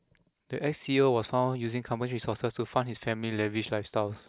the ex C E O was found using company resources to fund his family lavish lifestyles